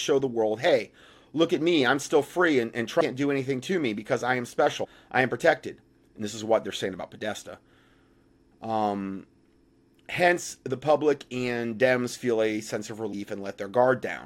show the world, hey, look at me, I'm still free, and, and Trump can't do anything to me because I am special, I am protected. And this is what they're saying about Podesta. Um, hence, the public and Dems feel a sense of relief and let their guard down,